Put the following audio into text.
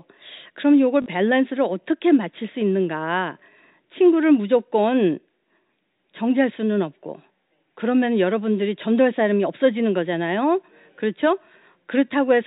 그럼 이걸 밸런스를 어떻게 맞출 수 있는가? 친구를 무조건 정지할 수는 없고 그러면 여러분들이 전도할 사람이 없어지는 거잖아요. 그렇죠? 그렇다고 해서